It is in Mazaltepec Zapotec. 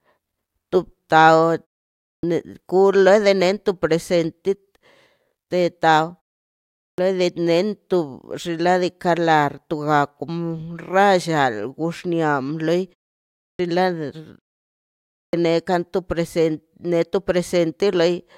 top ka ne lo kulone to presente betaw lo di nento xinladika la toga tom rrallal gull nia lei xinlad te neka to present ne to presente lei